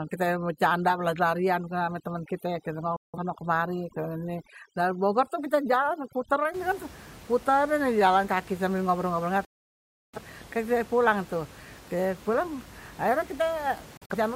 kite bercanda berlar larian ama temen kite, kite ngobrol kesono kemari, nah di bogor kite puterin puterin kite sambal ngobrol ngobrol kan engga kite pulang deh tuh, kite pulang akhirnye kite kerjaan